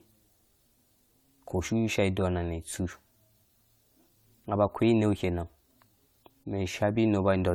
koshu ishaalɔn ha nɛ itsu nga ba akwei ineu kenan shapi inepa dɔrhi